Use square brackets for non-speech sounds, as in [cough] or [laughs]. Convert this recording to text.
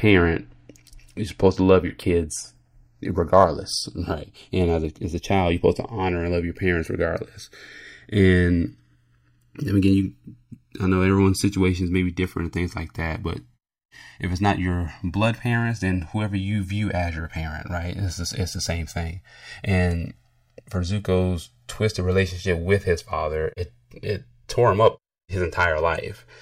parent, you're supposed to love your kids regardless, [laughs] right? And as a, as a child, you're supposed to honor and love your parents regardless. And, and again, you, I know everyone's situations may be different and things like that, but if it's not your blood parents, then whoever you view as your parent, right? It's it's the same thing. And for Zuko's twisted relationship with his father, it it tore him up his entire life.